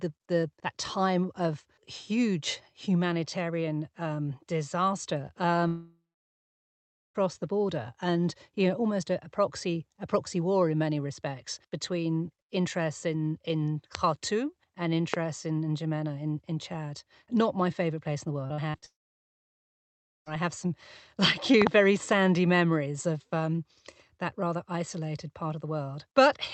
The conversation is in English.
the, the, that time of huge humanitarian um, disaster um, across the border, and you know, almost a, a proxy a proxy war in many respects between interests in in Khartoum and interest in, in N'Djamena in, in Chad. Not my favourite place in the world, I have to I have some, like you, very sandy memories of um, that rather isolated part of the world. But